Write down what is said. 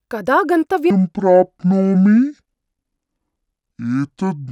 कदा गन्तव्यं प्राप्नोमि? एतद्